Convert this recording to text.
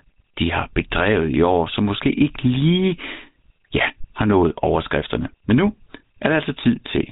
de har bedrevet i år, som måske ikke lige ja, har nået overskrifterne. Men nu er det altså tid til